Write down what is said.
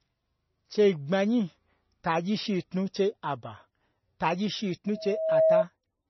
chei gbmanyi, tagyi shitnu chei aba, tagyi shitnu chei ata,